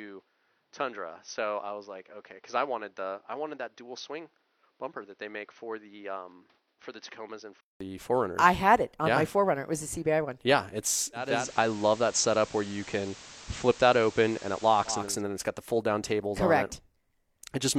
Tundra." So I was like, "Okay, cuz I wanted the I wanted that dual swing bumper that they make for the um for the Tacomas and for the 4Runner. I had it on yeah. my 4Runner. It was a CBI one. Yeah, it's that is I love that setup where you can flip that open and it locks and then it's got the fold down tables Correct. It. it. just